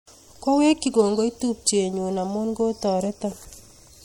Kwawekchi kongoi tupchennyu amun kotoreton